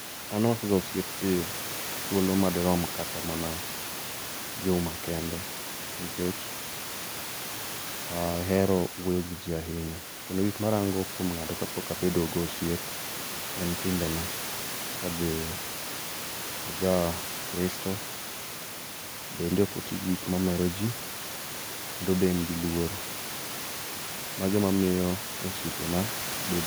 An amakoga osiep pio, thuolo madirom kata juma kende, nkech ahero wuoyo gi jii ahinya. Kendo gik marango kwo ng'ato kapok abedo go osiep en timbene, kabe ojakristo, bende okotii gi gik mamero jii kendo be en gi luor. Mago emamio osiepena bedo